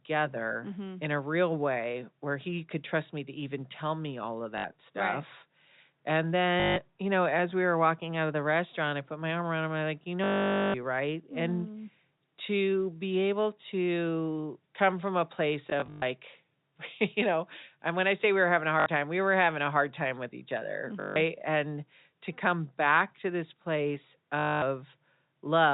together mm-hmm. in a real way where he could trust me to even tell me all of that stuff. Right. And then, you know, as we were walking out of the restaurant, I put my arm around him and I'm like, you know, you, right? Mm. And to be able to come from a place of like, you know, and when I say we were having a hard time, we were having a hard time with each other, mm-hmm. right? And to come back to this place of love